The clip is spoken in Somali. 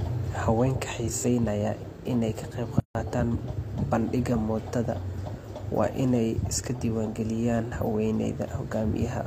Haweenka xiisaynaya inay ka qaybqaataan bandhigga moodada waa inay iska diiwaan geliyaan haweeneyda hogaamiyaha ah.